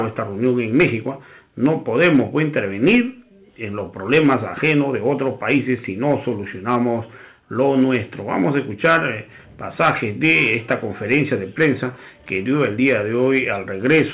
esta reunión en México. ¿ah? No podemos pues, intervenir en los problemas ajenos de otros países si no solucionamos lo nuestro. Vamos a escuchar eh, pasajes de esta conferencia de prensa que dio el día de hoy al regreso